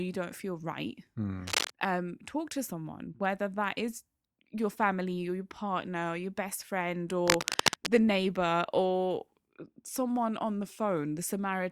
you don't feel right, mm. um, talk to someone, whether that is your family or your partner or your best friend or the neighbor or someone on the phone, the Samaritans,